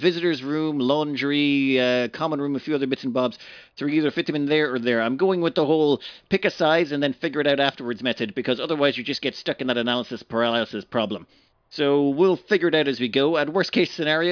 visitor's room, laundry, uh, common room, a few other bits and bobs. So we either fit them in there or there. I'm going with the whole pick a size and then figure it out afterwards method because otherwise you just get stuck in that analysis paralysis problem. So we'll figure it out as we go. At worst case scenario,